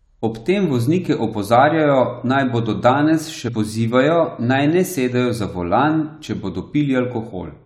Ob tem voznike opozarjajo, naj bodo danes še pozivajo, naj ne sedejo za volan, če bodo pili alkohol.